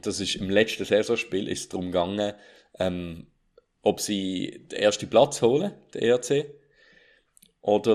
das ist im letzten Saisonspiel, ist es darum gegangen, ähm, ob sie den ersten Platz holen, der ERC, oder